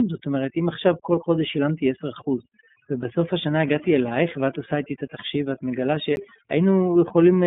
זאת אומרת, אם עכשיו כל חודש שילמתי 10%, ובסוף השנה הגעתי אלייך, ואת עושה איתי את התחשיב, ואת מגלה שהי, היינו יכולים